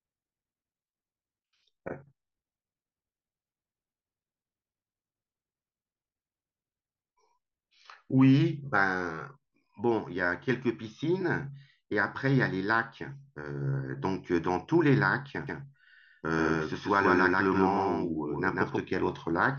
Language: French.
Oui, ben, bon, il y a quelques piscines et après, il y a les lacs. Euh, donc, euh, dans tous les lacs, euh, que ce soit le lac Le Mans ou euh, n'importe quel autre lac,